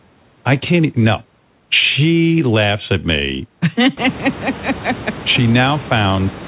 I can't. No, she laughs at me. she now found